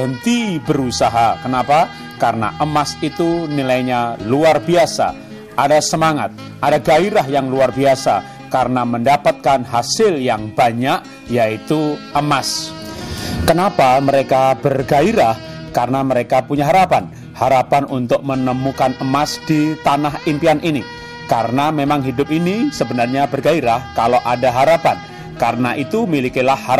berhenti berusaha. Kenapa? Karena emas itu nilainya luar biasa. Ada semangat, ada gairah yang luar biasa karena mendapatkan hasil yang banyak yaitu emas. Kenapa mereka bergairah? Karena mereka punya harapan, harapan untuk menemukan emas di tanah impian ini. Karena memang hidup ini sebenarnya bergairah kalau ada harapan. Karena itu milikilah